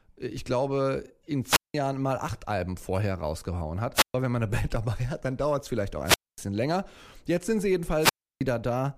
ich glaube, in Jahren mal acht Alben vorher rausgehauen hat. Aber wenn man eine Band dabei hat, dann dauert es vielleicht auch bisschen länger. Jetzt sind sie jedenfalls wieder da